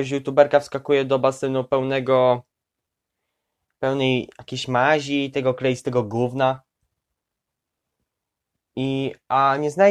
youtuberka wskakuje do basenu pełnego pełnej jakiejś mazi, tego kleistego gówna. I, a nie znajdzie